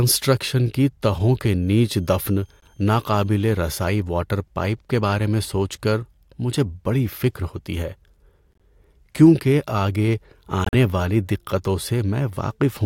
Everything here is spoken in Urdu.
کنسٹرکشن کی تہوں کے نیچے دفن ناقابل رسائی واٹر پائپ کے بارے میں سوچ کر مجھے بڑی فکر ہوتی ہے، کیونکہ آگے آنے والی دقتوں سے میں واقف